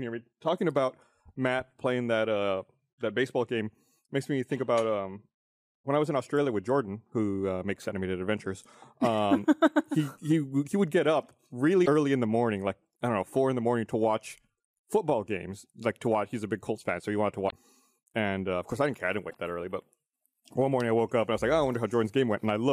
hear me. Talking about Matt playing that uh that baseball game makes me think about um when I was in Australia with Jordan, who uh, makes animated adventures. Um, he he he would get up really early in the morning, like I don't know, four in the morning, to watch football games. Like to watch, he's a big Colts fan, so he wanted to watch And uh, of course, I didn't care. I didn't up that early, but one morning I woke up and I was like, oh, I wonder how Jordan's game went. And I looked